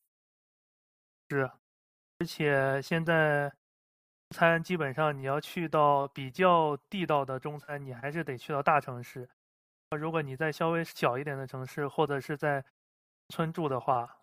是，而且现在餐基本上你要去到比较地道的中餐，你还是得去到大城市。然后，如果你在稍微小一点的城市，或者是在村住的话，